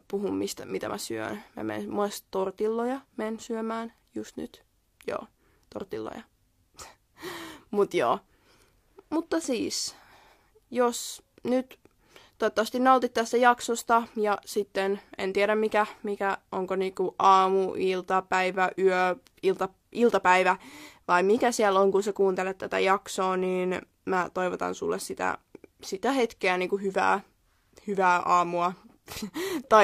puhun mistä, mitä mä syön. Mä menen myös tortilloja, menen syömään just nyt. Joo, tortilloja. Mut joo. Mutta siis, jos nyt toivottavasti nautit tästä jaksosta ja sitten en tiedä mikä, mikä onko niinku aamu, ilta, päivä, yö, ilta, iltapäivä vai mikä siellä on, kun sä kuuntelet tätä jaksoa, niin mä toivotan sulle sitä, sitä hetkeä niinku hyvää, hyvää aamua tai